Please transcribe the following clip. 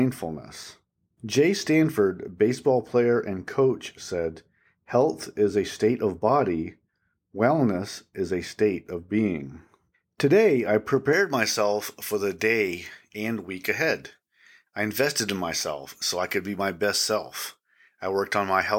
mindfulness. Jay Stanford, baseball player and coach, said, Health is a state of body, wellness is a state of being. Today, I prepared myself for the day and week ahead. I invested in myself so I could be my best self. I worked on my